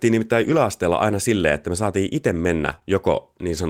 nimittäin yläasteella aina silleen, että me saatiin itse mennä joko niin